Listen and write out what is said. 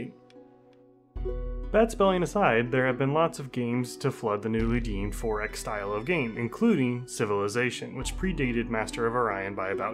Bad spelling aside, there have been lots of games to flood the newly deemed 4X style of game, including Civilization, which predated Master of Orion by about